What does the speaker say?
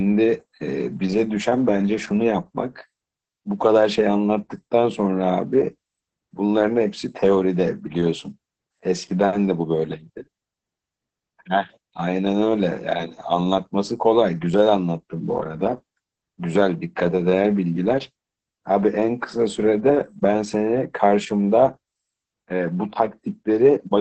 Şimdi e, bize düşen bence şunu yapmak. Bu kadar şey anlattıktan sonra abi bunların hepsi teoride biliyorsun. Eskiden de bu böyleydi. Heh. Aynen öyle yani anlatması kolay. Güzel anlattın bu arada. Güzel dikkate değer bilgiler. Abi en kısa sürede ben seni karşımda E, bu taktikleri